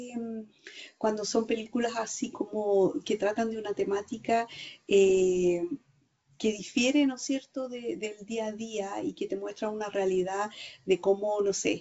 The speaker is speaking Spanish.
mm, cuando son películas así como que tratan de una temática, eh, que difiere, ¿no es cierto?, de, del día a día y que te muestra una realidad de cómo, no sé,